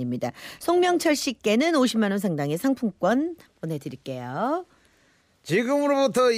사연입니다. 송명철 씨께는 50만 원 상당의 상품권 보내드릴게요. 지금으로부터